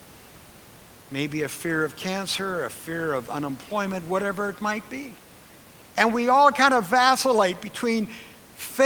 Maybe a fear of cancer, a fear of unemployment, whatever it might be. And we all kind of vacillate between faith